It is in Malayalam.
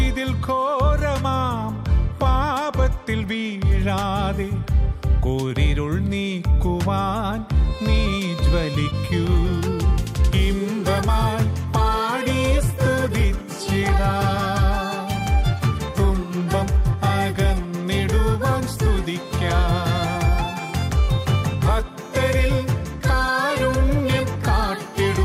ഘോരമാം പാപത്തിൽ വീഴാതെ കുരിരുൾ നീക്കുവാൻ നീ ജ്വലിക്കൂ ഇമ്പമാൻ പാടി സ്തുതിച്ചിട തുമ്പം അകന്നിടുവാൻ സ്തുതിക്കാം